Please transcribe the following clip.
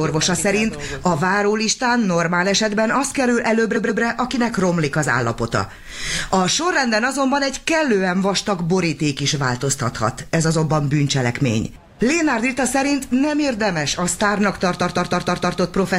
főorvosa szerint a várólistán normál esetben az kerül előbbre, akinek romlik az állapota. A sorrenden azonban egy kellően vastag boríték is változtathat, ez azonban bűncselekmény. Lénárd Rita szerint nem érdemes a sztárnak tartott